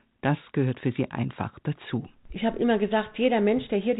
das gehört für sie einfach dazu. Ich habe immer gesagt, jeder Mensch, der hier